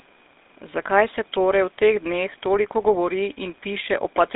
Zakaj se torej v teh dneh toliko govori in piše o